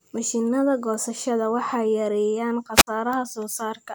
Mashiinnada goosashada waxay yareeyaan khasaaraha soosaarka.